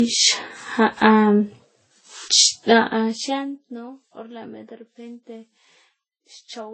gix xieꞌndnu or lëꞌma de repente xchoꞌw